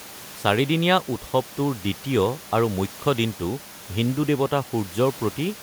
চাৰিদিনীয়া উৎসৱটোৰ দ্বিতীয় আৰু মুখ্য দিনটো হিন্দু দেৱতা সূৰ্যৰ প্ৰতি